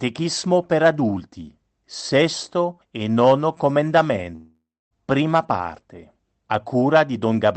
Catechismo per adulti, sesto e nono comandamento, prima parte, a cura di Don